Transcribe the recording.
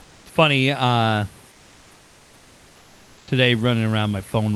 funny. Uh, today, running around, my phone